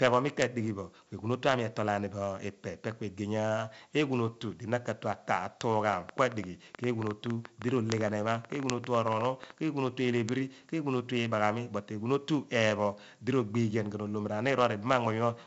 pho mi ka dighi bo ku eghunotu aami ke tol aani bo ipe ipe ku egey eghunotu di na ka tu ata atuughaam ku adighi, ke eghunotu di rohle ghan ehma ke egnunotu oruonu, ke eghunotu elephiri ke eghunotu iibaghami but eghunotu eephu di rogbiighian ghan, ohlom r'ahnir r'ibam anmuny pho